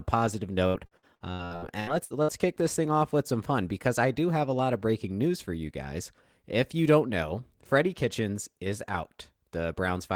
positive note. Um, and let's let's kick this thing off with some fun because I do have a lot of breaking news for you guys. If you don't know, Freddie Kitchens is out. The Browns